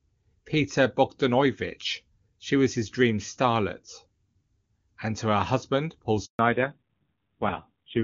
Peter Bogdanovich, she was his dream starlet. And to her husband, Paul Snider, well, she